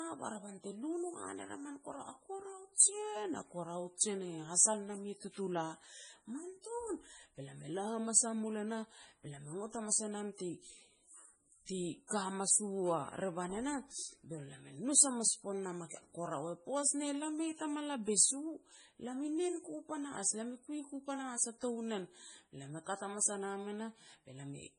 hah ba revan te lu noga ner a man korau, a korau jen, a korau jen e hasal nam i tutula." Man tun. Be lam e la hamas a mul e nah, be lam e ngot hamas e nam ti-ti ka hamas u a revan e nah, be lam e nous hamas pon nam a korau e heh. Poaj ne nah lam mei ta mala bes u, lam i nen ku panahas, lam i kui ku panahas a tou nen. Be lam e kat hamas a nam e nah be nam e